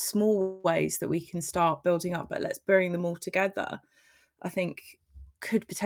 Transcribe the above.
small ways that we can start building up but let's bring them all together i think could